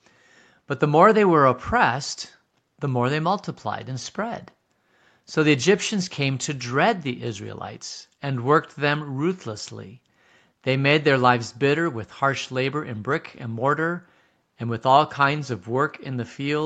But the more they were oppressed, the more they multiplied and spread. So the Egyptians came to dread the Israelites and worked them ruthlessly. They made their lives bitter with harsh labor in brick and mortar, and with all kinds of work in the fields.